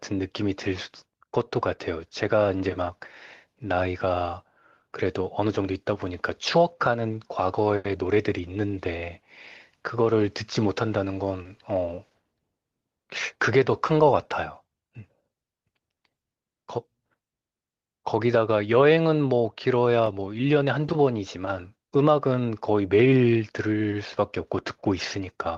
느낌이 들 수- 것도 같아요. 제가 이제 막 나이가 그래도 어느 정도 있다 보니까 추억하는 과거의 노래들이 있는데, 그거를 듣지 못한다는 건, 어, 그게 더 큰 것 같아요. 음, 거- 거기다가 여행은 뭐 길어야 뭐 1년에 한두 번이지만 음악은 거의 매일 들을 수밖에 없고 듣고 있으니까